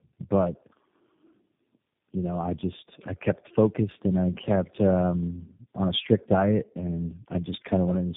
but you know, I just I kept focused and I kept um, on a strict diet, and I just kind of want to